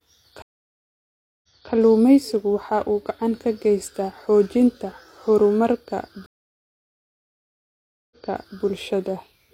Kalluumaysigu waxa uu gacan ka geystaa xoojinta horumarka bulshada.